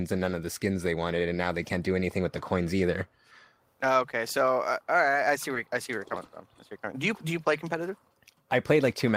and none of the skins they wanted. And now they can't do anything with the coins either. Okay. So, uh, all right. I see where, I see where you're coming from. You're coming. Do you, do you play competitive? I played like two